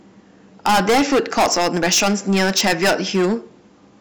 are there food courts or restaurants near Cheviot Hill